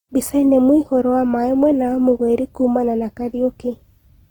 Mbicaine mũihoro wa maĩ mwena wa mũgoiri kuumana na Kariuki